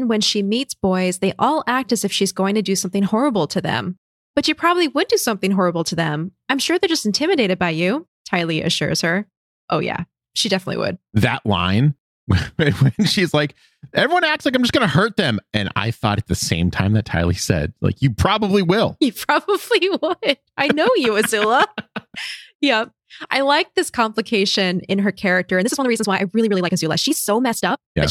when she meets boys, they all act as if she's going to do something horrible to them. But you probably would do something horrible to them. I'm sure they're just intimidated by you, Ty Lee assures her. Oh, yeah, she definitely would. That line when she's like, everyone acts like I'm just going to hurt them. And I thought at the same time that Ty Lee said, like, you probably will. You probably would. I know you, Azula. Yep. I like this complication in her character. And this is one of the reasons why I really, really like Azula. She's so messed up, yeah. but